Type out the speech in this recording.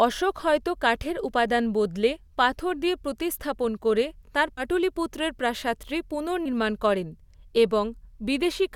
অশোক হয়তো কাঠের উপাদান বদলে, পাথর দিয়ে প্রতিস্থাপন করে, তাঁর পাটলিপুত্রের প্রাসাদটি পুনর্নির্মাণ করেন, এবং বিদেশী